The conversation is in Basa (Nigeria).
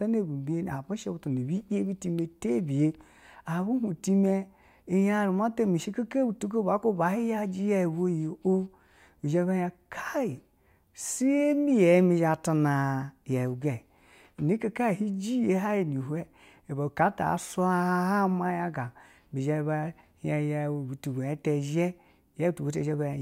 bi biyeni tibiya a bu hwen time yeri mu ta shikeni ba yeu ibwe you bu zha ba hien kayi seme yeu mi zhi ba tina yeu ga, ine ike ka abu jiye hwayi nu hwen ibe aka ta a swa hwayi ma yaga bu zhe hien yeu butu bwenyi ite zhe yeu butu bwenyi